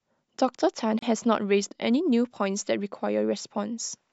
Doctor Tan has not raised any new points that require response